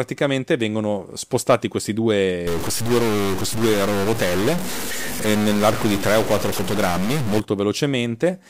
praticamente vengono spostati questi due, questi due, questi due rotelle eh, nell'arco di 3 o 4 fotogrammi molto velocemente